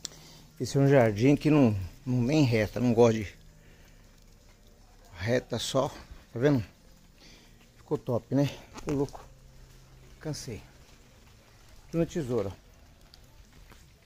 Esse é um jardim que não, não nem reta, não gosta de reta só, tá vendo? Ficou top, né? Ficou louco. Cansei. Tudo na tesoura.